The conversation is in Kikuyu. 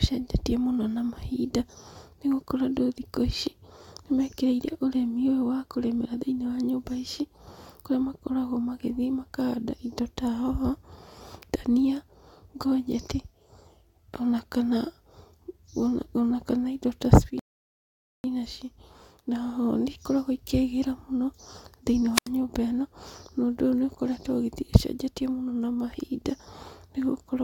ũcenjetie mũno na mahinda nĩgũkorwo andũ thiku ici nĩmekĩrĩire ũrĩmi ũyũ wa kũrĩmĩra thĩiniĩ wa nyũmba ici, kũrĩa makoragwo magĩthiĩ makahanda indo ta hoho, ndania, ngojeti ona kana, ona kana indo ta spinach na hoho. Nĩ ikoragwo ikĩagĩra mũno thĩiniĩ nyũmba ĩno, nondũ ũyũ nĩ ũkoretwo ũgĩthiĩ ũcenjetie mũno na mahinda, nĩgũkorwo